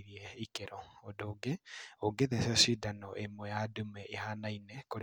ikĩro. Ũndũ ũngĩ, ũngĩtheca cindano ĩmwe ya ndume ĩhanaine kũrĩ